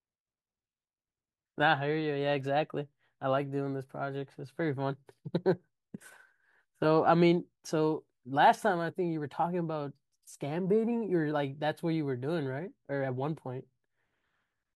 Nah, I hear you. Yeah, exactly. I like doing this project. It's pretty fun. So, I mean, so last time I think you were talking about scam baiting. You're like, that's what you were doing, right? Or at one point.